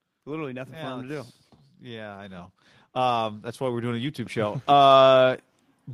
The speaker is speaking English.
Literally nothing yeah, for them to do. Yeah, I know. Um, that's why we're doing a YouTube show. Uh,